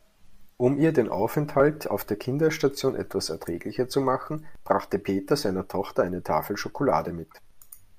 Um ihr den Aufenthalt auf der Kinderstation etwas erträglicher zu machen, brachte Peter seiner Tochter eine Tafel Schokolade mit.